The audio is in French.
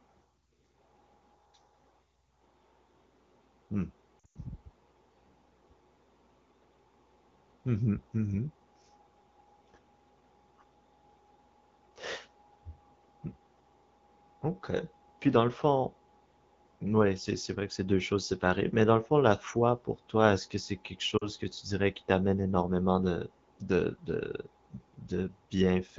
Hmm. Mmh mh. Mmh OK, puis dans le fond Ouais, c'est c'est vrai que c'est deux choses séparées. Mais dans le fond, la foi pour toi, est-ce que c'est quelque chose que tu dirais qui t'amène énormément de, de, de, de bienfaits